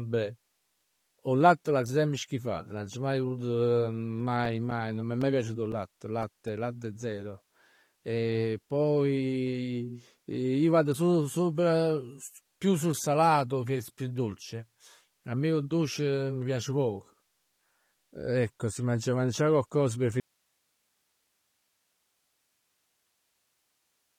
Sempre. 'O latte l'aggio semp schifat, nun aggio mai vulut, mai mai, nun m'è mai piaciuto 'o latte, latte, latte zero. E poi ij vado sopr sopra, più sul salato che più dolce. A me 'o doce mi piace poc, ecco. Si m'aggia mangià coccos preferisco